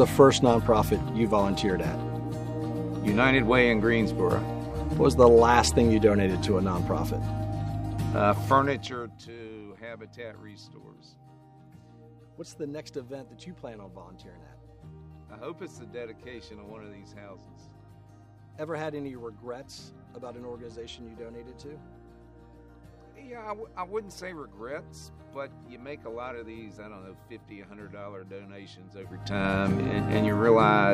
first nonprofit you volunteered at? United Way in Greensboro. What was the last thing you donated to a nonprofit? Uh, furniture to Habitat Restores. What's the next event that you plan on volunteering at? I hope it's the dedication of one of these houses. Ever had any regrets about an organization you donated to? yeah, I w- I wouldn't say regrets, but you make a lot of these, I don't know, $50, $100 donations over time, and, and you realize